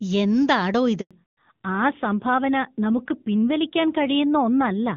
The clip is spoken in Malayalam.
എന്താടോ ഇത്? ആ സംഭാവന നമുക്ക് പിൻവലിക്കാൻ കഴിയുന്ന ഒന്നല്ല.